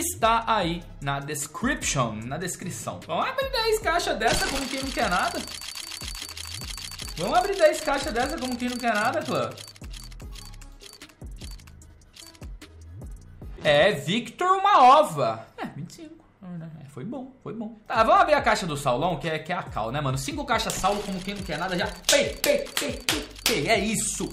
está aí na description, na descrição. Vamos abrir 10 caixas dessa como quem não quer nada. Vamos abrir 10 caixas dessa como quem não quer nada, clã. É, Victor uma ova. É, 25. É, foi bom, foi bom. Tá, vamos abrir a caixa do Saulão, que é, que é a cal, né, mano? Cinco caixas Saulo, como quem não quer nada, já... Pei, pei, pei, pei, pei, é isso,